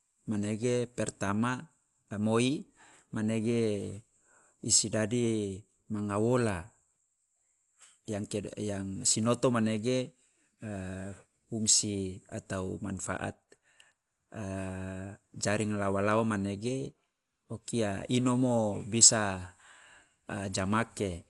manege, pertama a moi manege i sidadi nanga wola, yang ke yang sinoto manege fungsi atau manfaaat jaring lawa lawa manege o kia inomo bisa a jamake,